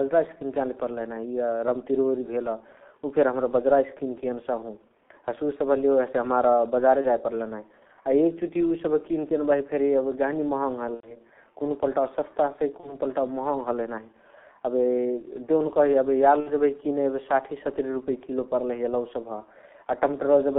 बजराउसे किनने याने पर्ल नाही । इअ रम्तिरोरी भेल उ फेरी हमरा बजराउसे किनके यन्साहु । उअ सबह लेवे हमार बजार जाए पर्लही नाही । अ एकचोटी उअ सबह किनके एन्बाही फेरी एबे गहनी महङ हलही । कुनुहा पल्टावा सस्ता हसइ पल्टावा महङ हलही नाही । एबे देउन्कही एबे यालो जेबही किने एबे साठी सतरी रुपै किलो पर्लही यलौव सबह । अ टम्टरवा जेबही